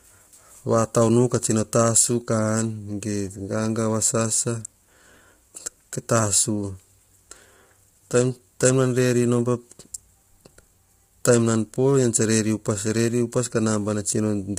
vataunu ka tasu ka an. Gegagavasasa katasu, taim nan reri nom po taim nan po. Ean tsa reri upas, reri upas ka nambana tsino